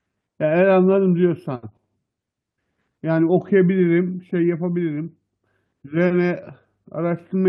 Ya eğer anlarım diyorsan yani okuyabilirim şey yapabilirim üzerine araştırma